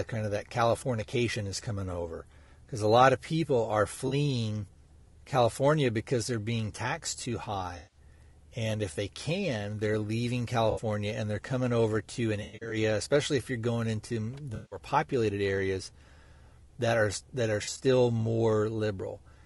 of kind of that Californication is coming over because a lot of people are fleeing California because they're being taxed too high. And if they can, they're leaving California and they're coming over to an area, especially if you're going into the populated areas that are that are still more liberal.